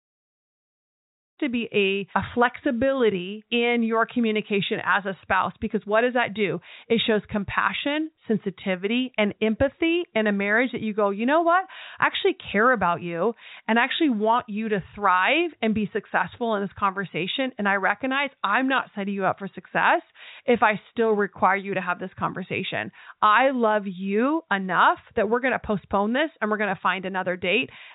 So there has to be a, a flexibility in your communication as a spouse because what does that do? It shows compassion, sensitivity and empathy empathy in a marriage that you go, you know what? I actually care about you and I actually want you to thrive and be successful in this conversation. And I recognize I'm not setting you up for success if I still require you to have this conversation. I love you enough that we're going to postpone this and we're going to find another date.